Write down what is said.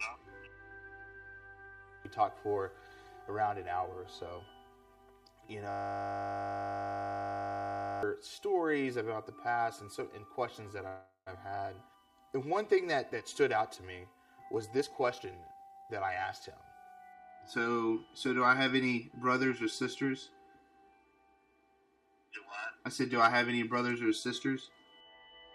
know. We talked for around an hour or so, you know, stories about the past and so and questions that I've had. And one thing that, that stood out to me was this question that I asked him. So so do I have any brothers or sisters? I said, do I have any brothers or sisters?